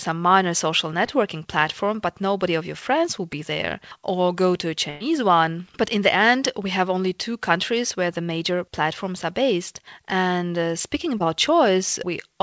some minor social networking platform, but nobody of your friends will be there, or go to a Chinese one. But in the end, we have only two countries where the major platforms are based. And uh, speaking about choice, we